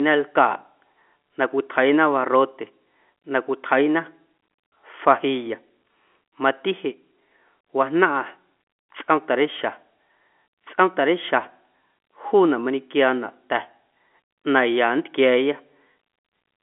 lcaaꞌ, na cwitjeiiꞌna barrote, na cwitjeiiꞌna fajilla mati jeꞌ wajnaⁿꞌa tsꞌoom ta̱reixa, tsꞌoom ta̱reixa juunaꞌ mañequiaanaꞌ ta̱ na ya nntquia̱a̱ya